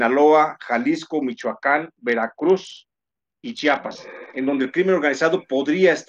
Sinaloa, Jalisco, Michoacán, Veracruz y Chiapas, en donde el crimen organizado podría